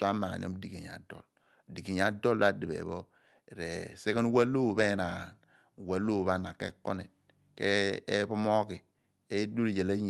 amaanion adigey adol resighe ghan uwaloor pho enaan r'uwaloor pho ana ka connect eephomoghi k'edor iyar anyina